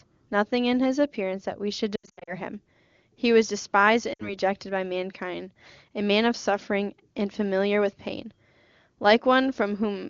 nothing in his appearance that we should desire him. He was despised and rejected by mankind, a man of suffering and familiar with pain. Like one from whom